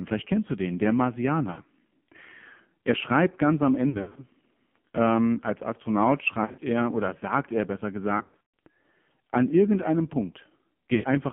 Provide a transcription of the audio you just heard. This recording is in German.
Vielleicht kennst du den, der Marsianer. Er schreibt ganz am Ende, ähm, als Astronaut schreibt er oder sagt er besser gesagt, an irgendeinem Punkt geht einfach